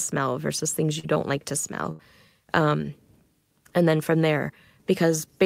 smell versus things you don't like to smell, um, and then from there, because based